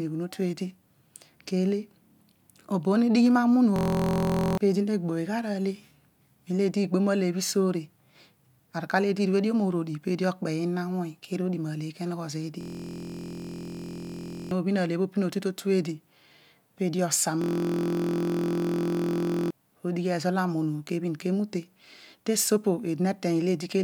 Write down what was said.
amem oedi igbo nale isoore, peedi orodi, aru kar olo eedi arue dio morool, peedi okpe inon awuny ke rodi male obho ke nongho zeedi teesi po peedi nedeeny ilo